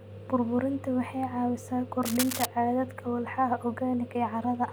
Burburinta waxay caawisaa kordhinta cadadka walxaha organic ee carrada.